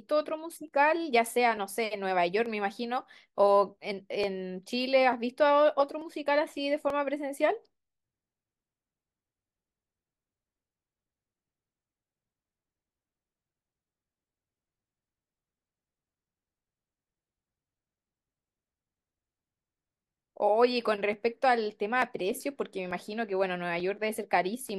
visto otro musical? Ya sea, no sé, en Nueva York, me imagino, o en, en Chile, ¿has visto o- otro musical así de forma presencial? Oye, y con respecto al tema de precios, porque me imagino que, bueno, Nueva York debe ser carísimo,